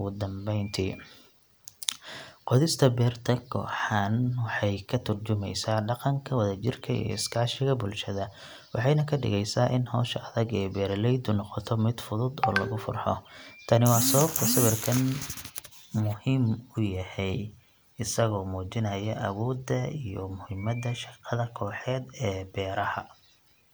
Ugu dambeyntii, qodista beerta koox ahaan waxay ka tarjumaysaa dhaqanka wadajirka iyo is kaashiga bulshada, waxayna ka dhigaysaa in hawsha adag ee beeralaydu noqoto mid fudud oo lagu farxo. Tani waa sababta sawirkan uu muhiim u yahay, isagoo muujinaya awooda iyo muhiimadda shaqada kooxeed ee beeraha.